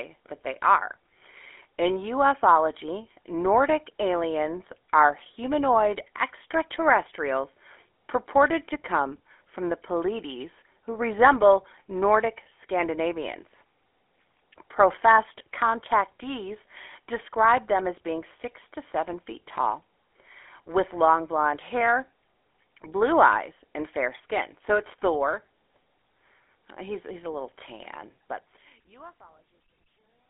that they are. In ufology, Nordic aliens are humanoid extraterrestrials purported to come from the Pleiades who resemble Nordic Scandinavians. Professed contactees describe them as being six to seven feet tall, with long blonde hair, blue eyes, and fair skin. So it's Thor, uh, He's he's a little tan, but ufologist George